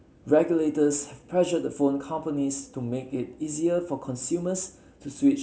regulators have pressured the phone companies to make it easier for consumers to switch